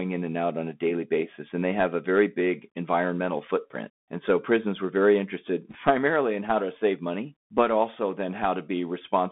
in and out on a daily basis and they have a very big environmental footprint and so prisons were very interested primarily in how to save money, but also then how to be responsible